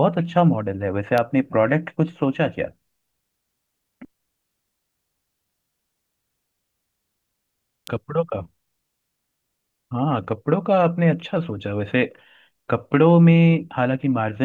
बहुत अच्छा मॉडल है वैसे आपने प्रोडक्ट कुछ सोचा क्या कपड़ों का हाँ कपड़ों का आपने अच्छा सोचा वैसे कपड़ों में हालांकि मार्जिन